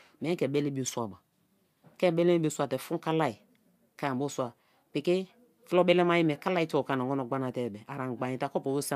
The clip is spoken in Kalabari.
menike belebio suaba ke bele me bio suate fon kalie ke ani bio sua piki fulo belemayeme kalai tubo-o ke aniogono gbana te bebe ari gbante ake opubio